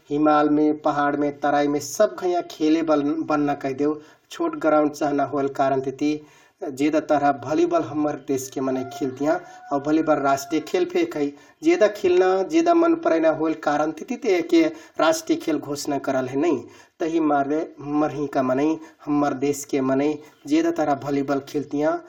हिमालमे, पहाडमे, तराइमे सबघैंयाँ खेले बन्‍ना कैहदेउ छोट ग्राउण्ड चहना होइल कारणतिति जेदा तरह भलिबल हम्मर देशके मनैं खिलतियाँ आउ भलिबल राष्‍ट्रिय खेल फेक है । जेदा खिल्ना, जेदा मन परैना होइल कारणतिति ते एहके राष्‍ट्रिय खेल घोषणा करल हे नै । तहिमारे हम्मर हिंका मनैं, हम्मर देशके मनैं जेदा तरह भलिबल खिलतियाँ